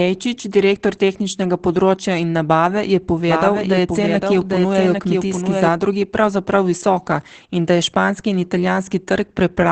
Jejčič, direktor tehničnega področja in nabave, je povedal, da je cena, ki jo ponujajo kmetijski zadrugi, pravzaprav visoka in da je španski in italijanski trg